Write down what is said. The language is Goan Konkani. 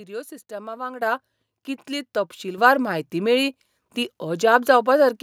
स्टीरियो सिस्टमा वांगडा कितली तपशीलवार म्हायती मेळ्ळी ती अजाप जावपासारकी.